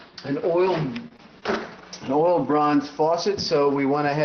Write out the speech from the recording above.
an oil an oil bronze faucet, so we went ahead